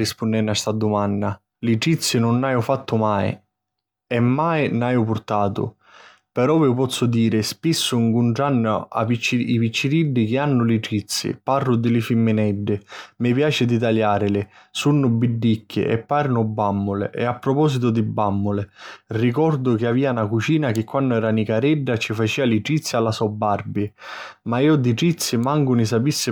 rispunnennu a sta dumanna. Li trizzi nun nn'haju fattu mai; e mai nn'haju purtatu. Però vi pozzu diri, spissu ncuntrannu a... i picciriddi chi hannu li trizzi, parru di li fimmineddi, mi piaci di taliàrili, sunnu biddicchi, e pàrinu bàmmuli. E a propòsitu di bàmmuli, ricordu chi avìa na cucina chi quannu era nicaredda, ci facìa li trizzi a la so Barbi. Ma iu di trizzi mancu nni sapissi